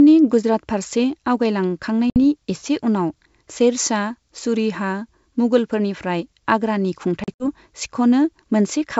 गुजरात फारसे आवगायलांखांनायनि एसे उनाव, शेरशाह सूरीहा मुगलफोरनिफ्राय आग्रानि खुंथायखौ सिख'नो मोनसे